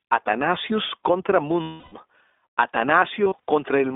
Atanasius contra mundum, Atanasio contra el